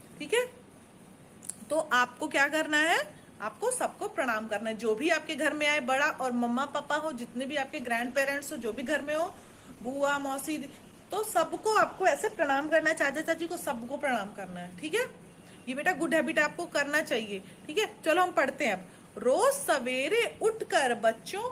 ठीक है तो आपको क्या करना है आपको सबको प्रणाम करना है जो भी आपके घर में आए बड़ा और मम्मा पापा हो जितने भी आपके ग्रैंड पेरेंट्स हो जो भी घर में हो बुआ मौसी तो सबको आपको ऐसे प्रणाम करना है चाचा चाची को सबको प्रणाम करना है ठीक है ये बेटा गुड हैबिट आपको करना चाहिए ठीक है चलो हम पढ़ते हैं अब रोज सवेरे उठकर बच्चों